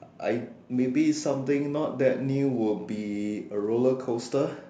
I maybe something not that new would be a roller coaster